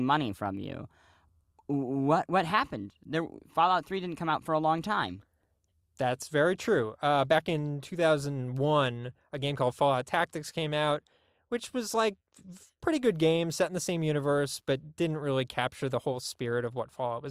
money from you. What what happened? There, Fallout 3 didn't come out for a long time. That's very true. Uh, back in 2001, a game called Fallout Tactics came out, which was like pretty good game set in the same universe, but didn't really capture the whole spirit of what Fallout was